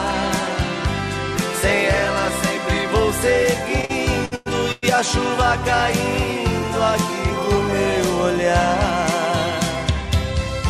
a chuva caindo aqui do meu olhar.